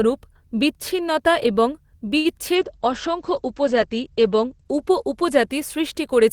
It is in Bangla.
বিচ্ছিন্নতা এবং বিচ্ছেদ অসংখ্য উপজাতি এবং উপ উপজাতি সৃ্ষ্টি